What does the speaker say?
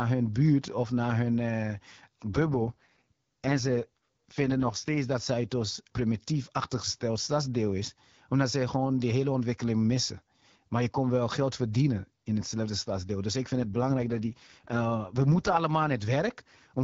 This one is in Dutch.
hun buurt of naar hun bubbel. En ze vinden nog steeds dat Zuidoost primitief achtergesteld stadsdeel is. Omdat zij gewoon die hele ontwikkeling missen. Maar je kon wel geld verdienen in hetzelfde stadsdeel. Dus ik vind het belangrijk dat die... Eh, we moeten allemaal aan het werk om